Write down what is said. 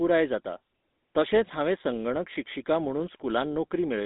पुराय जाता. तशेंच हांवें संंगणक शिक्षिका म्हणून स्कुलान नोकरी मेळयली.